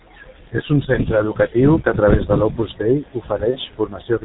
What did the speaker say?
És un centre educatiu que a través de l'Opus Dei ofereix formació